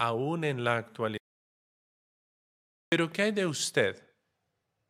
aún en la actualidad. Pero ¿qué hay de usted?